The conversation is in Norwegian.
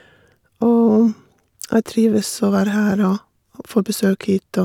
Og jeg trives å være her og og får besøk hit